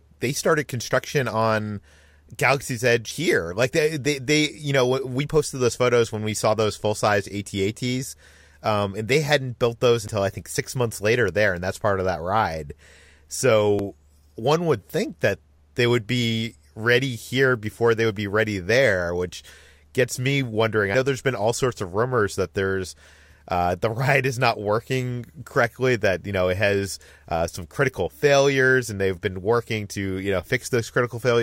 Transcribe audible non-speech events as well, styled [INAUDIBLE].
they started construction on Galaxy's Edge here. Like they they, they you know we posted those photos when we saw those full size ATATs, um, and they hadn't built those until I think six months later there, and that's part of that ride. So one would think that they would be ready here before they would be ready there, which gets me wondering. I know there's been all sorts of rumors that there's uh, the [LAUGHS] ride is not working correctly. That you know it has uh, some critical failures, and they've been working to you know fix those critical failures.